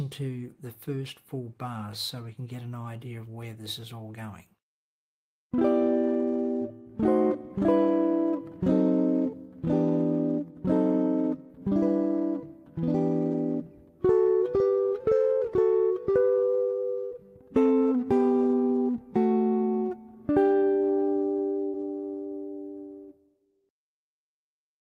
to the first four bars so we can get an idea of where this is all going.